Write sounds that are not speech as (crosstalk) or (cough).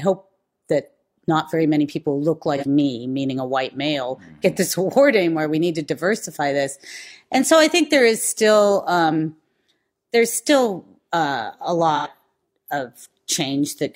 hope not very many people look like me, meaning a white male, get mm. this award (laughs) anymore. We need to diversify this. And so I think there is still um, there's still uh, a lot of change that